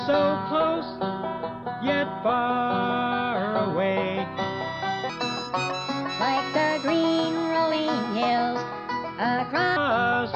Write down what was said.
so close, yet far away. Like the green rolling hills across